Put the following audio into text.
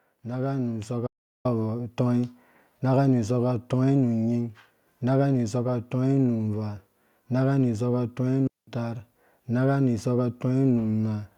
unakka mu isɔkka tɔɔvaa, utɔi, unakka nu isɔkka tɔi nu nying unakka nu isɔkka tɔi nu nvaa, unakka nu isɔkka tɔi nu ntɔɔ, unakka nu unakka nu isɔkka tɔi nu utɔi,